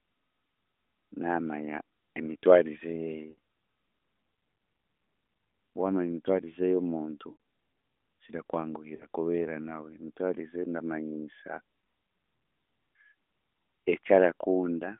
naamanya emitwarize yeeye. Waamanya emitwarize y'omuntu kirakwanguhira kubeera nawe, emitwarize ndamanyiisa ekyarakunda,